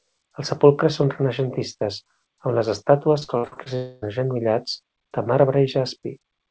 Els sepulcres són renaixentistes, amb les estàtues que els representen agenollats, de marbre i jaspi.